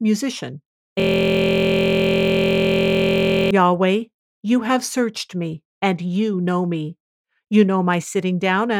Musician, a Yahweh, you have searched me, and you know me. You know my sitting down